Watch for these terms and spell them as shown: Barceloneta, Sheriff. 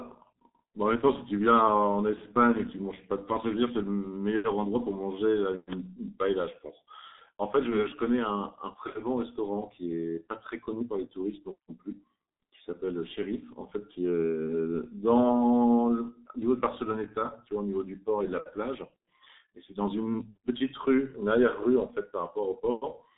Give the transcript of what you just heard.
Bah, en même temps, si tu viens en Espagne et que tu manges pas de pain, c'est dire c'est le meilleur endroit pour manger la- une, une paella, je pense. En fait, je, je connais un, un très bon restaurant qui est pas très connu par les touristes non plus, qui s'appelle Sheriff, en fait, qui est dans le, au niveau de Barceloneta, tu vois, au niveau du port et de la plage. Et c'est dans une petite rue, une arrière-rue, en fait, par rapport au port.